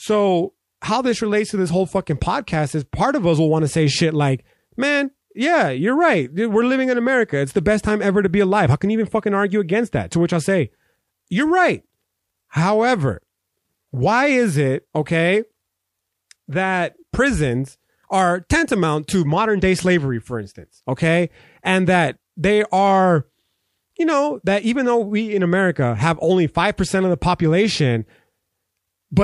So, how this relates to this whole fucking podcast is part of us will want to say shit like, man, yeah, you're right. We're living in America. It's the best time ever to be alive. How can you even fucking argue against that? To which I'll say, you're right. However, why is it, okay, that prisons are tantamount to modern day slavery, for instance, okay? And that they are, you know, that even though we in America have only 5% of the population, but